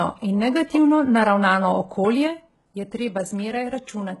in negativno naravnano okolje je treba zmeraj računati.